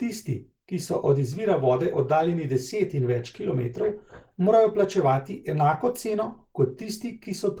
Tisti, ki so od izvira vode oddaljeni deset in več kilometrov, morajo plačevati enako ceno, kot tisti, ki so